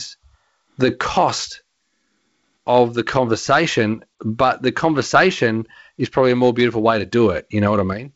is the cost of the conversation, but the conversation is probably a more beautiful way to do it. You know what I mean?